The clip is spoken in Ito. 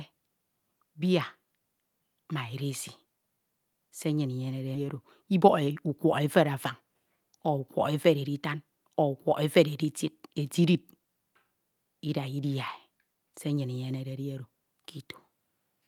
bia ma edesi, se nnyin inyenede oro, ibọke ukwuọhọ efere afan, o ukwuọhọ efere editan, ọ ukwuoho efere editid, etidid ida idia, se nnyin inyenede edi oro